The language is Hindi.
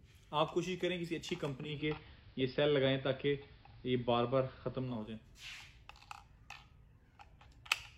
आप कोशिश करें किसी अच्छी कंपनी के ये सेल लगाएं ताकि ये बार बार ख़त्म ना हो जाए